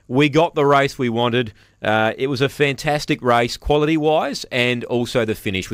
we got the race we wanted. Uh, it was a fantastic race, quality wise, and also the finish